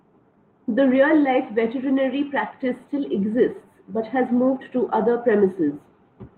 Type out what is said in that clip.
The real-life veterinary practice still exists, but has moved to other premises.